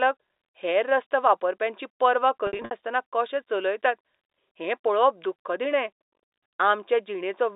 हेर रस्तो वापरप्यांची पर्वा करिनासतना कशें चलयतात हें पळोवप दुख्खदिणें. आमचे जिणेचो